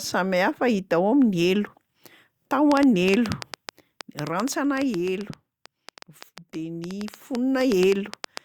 samihafa hita ao amin'ny helo: tahon'elo, rantsanà elo, f- de ny fononà elo,